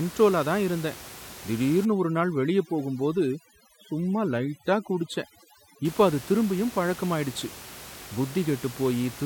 கண்ட்ரோலா தான் இருந்தேன். திடீர்னு ஒரு நாள் வெளிய போகும்போது சும்மா லைட்டா குடிச்சேன். இப்ப அது திரும்பியும் பழக்கம் ஆயிடுச்சு. புத்தி கெட்டுப் போயி